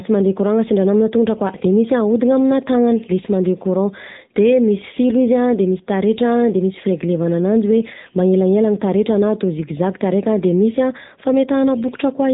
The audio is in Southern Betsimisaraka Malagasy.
tsy mandeha sindriana aminà tongotra koa, de misy ahodina aminà tanana le sy mandeha courant. De misy filo izy an de misy taretra de misy fireglevana ananjy hoe mahelahela ny taretra na atao zigzag tareka an, de misy an, fametahana bokotra koa